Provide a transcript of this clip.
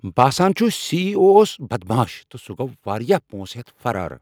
باسان چُھ سی ای او اوس بدمعاش تہٕ سُہ گوٚو واریاہ پونٛسہٕ ہیتھ فرار۔